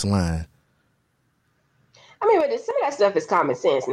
line. I mean, but some of that stuff is common sense. Now,